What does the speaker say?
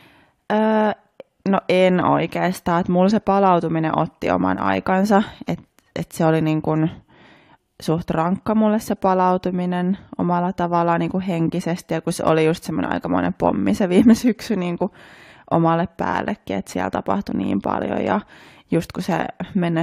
Öö, no en oikeastaan. mulla se palautuminen otti oman aikansa. Et, et se oli niin kuin suht rankka mulle se palautuminen omalla tavallaan niin kuin henkisesti. Ja kun se oli just semmoinen aikamoinen pommi se viime syksy niin kuin omalle päällekin, että siellä tapahtui niin paljon ja just kun se menestys